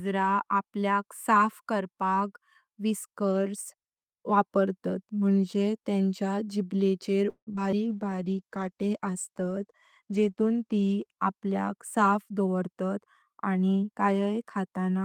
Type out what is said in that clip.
मांजरा आपल्याक सॉफ करपाक व्हिस्कर्स वापरतात म्हणजे तेंच्यां जीवळेचर बारीक बारीक काटे अस्तात जेतून ती आपल्याक सॉफ दोवरतात आणि खाय खाताना